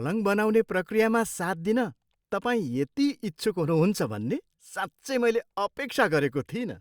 पलङ बनाउने प्रक्रियामा साथ दिन तपाईँ यति इच्छुक हुनुहुन्छ भन्ने साँच्चै मैले अपेक्षा गरेको थिइनँ।